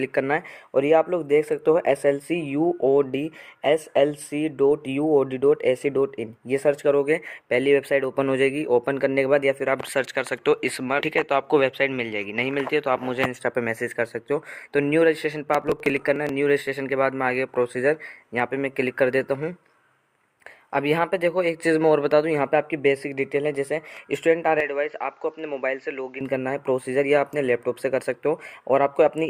click करना है और ये आप लोग देख सकते हो S L C U O D S L C dot U O D dot A C dot in ये सर्च करोगे पहली वेबसाइट ओपन हो जाएगी ओपन करने के बाद या फिर आप सर्च कर सकते हो स्मर्थ ठीक है तो आपको वेबसाइट मिल जाएगी नहीं मिलती है तो आप मुझे इंस्टा पर मैसेज कर सकते हो तो तो न्यू रजिस्ट्रेशन पर आप लोग क्लिक करना न्यू रजिस्ट्रेशन के बाद में आगे प्रोसीजर यहाँ पे मैं क्लिक कर देता हूँ अब यहाँ पे देखो एक चीज़ मैं और बता दूँ यहाँ पे आपकी बेसिक डिटेल है जैसे स्टूडेंट आर एडवाइस आपको अपने मोबाइल से लॉगिन करना है प्रोसीजर या अपने लैपटॉप से कर सकते हो और आपको अपनी